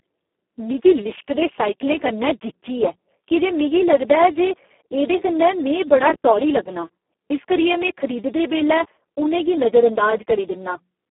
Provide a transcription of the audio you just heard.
मिगी लिश्कदे साइकलें कन्नै जिच्ची ऐ की जे मिगी लगदा ऐ जे एह्दे कन्नै में बड़ा टौह्‌री लग्गना , इस करियै में खरीददे बेल्लै उ'नें गी नजरअंदाज करी दिन्नां।